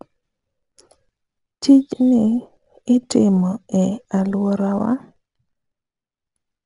Tijni itimo e alwora wa